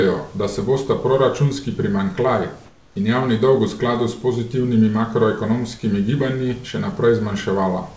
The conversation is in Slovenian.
da se bosta proračunski primanjkljaj in javni dolg v skladu s pozitivnimi makroekonomskimi gibanji še naprej zmanjševala.